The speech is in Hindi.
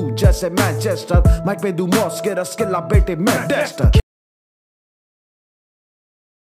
जैसे मैनचेस्टर माइक पे दू मॉस के रस बेटे मैनचेस्टर